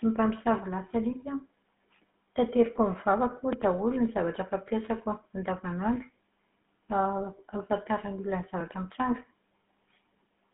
ny mpamosavy ho lasa alika aho. Tateriko amin'ny vavako daholo ny zavatra fampiasako andavanandro ahafantaran'ny olona ny zavatra mitranga.